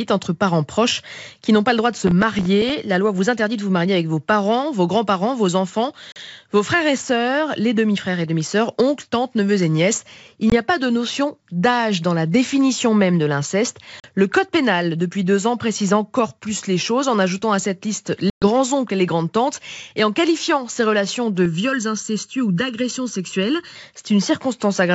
entre parents proches qui n'ont pas le droit de se marier. La loi vous interdit de vous marier avec vos parents, vos grands-parents, vos enfants, vos frères et sœurs, les demi-frères et demi-sœurs, oncles, tantes, neveux et nièces. Il n'y a pas de notion d'âge dans la définition même de l'inceste. Le code pénal, depuis deux ans, précise encore plus les choses en ajoutant à cette liste les grands-oncles et les grandes-tantes et en qualifiant ces relations de viols incestueux ou d'agressions sexuelles. C'est une circonstance